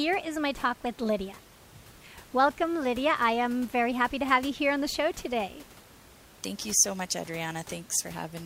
is my talk with Lydia. Welcome, Lydia. I am very happy to have you here on the show today. Thank you so much, Adriana. Thanks for having